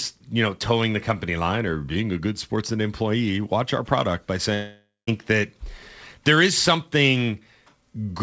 you know towing the company line or being a good Sportsnet employee. Watch our product by saying think that there is something